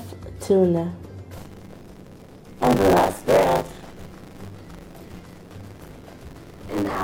tuna. And the last bread. And now